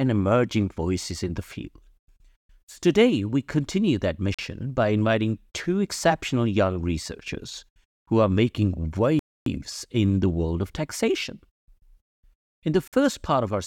and emerging voices in the field. So today, we continue that mission by inviting two exceptional young researchers who are making waves in the world of taxation. In the first part of our